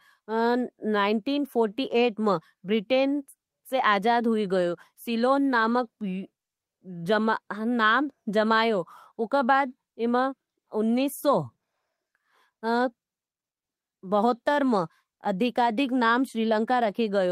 Nineteen forty eight में Britain से आजाद हुई गयो। सिलोन नाम नाम जमायो। उका बाद उन्नीस सौ बहत्तर में आधिकारिक नाम श्रीलंका रखी गयो।